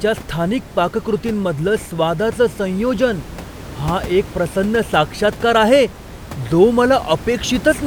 स्थानिक पाककृतींमधलं स्वादाचं संयोजन हा एक प्रसन्न साक्षात्कार आहे, जो मला अपेक्षितच